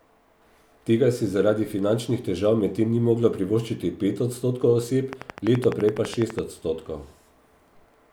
Tega si zaradi finančnih težav medtem ni moglo privoščiti pet odstotkov oseb, leto prej pa šest odstotkov.